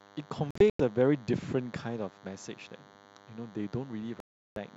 it convey a very different kind of message that you know they don't really respect